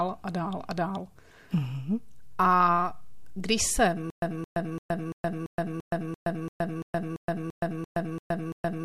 a dál a dál. Mm-hmm. A když jsem